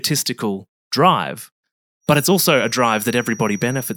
egotistical drive, but it's also a drive that everybody benefits